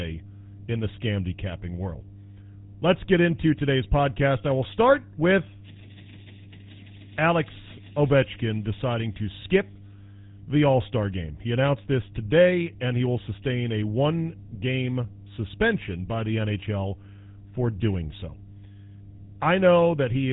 in the scam decapping world. Let's get into today's podcast. I will start with Alex Ovechkin deciding to skip the All Star game. He announced this today, and he will sustain a one game suspension by the NHL for doing so. I know that he